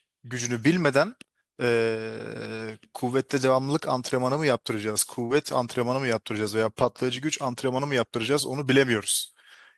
gücünü bilmeden eee, kuvvette devamlılık antrenmanı mı yaptıracağız, kuvvet antrenmanı mı yaptıracağız veya patlayıcı güç antrenmanı mı yaptıracağız onu bilemiyoruz.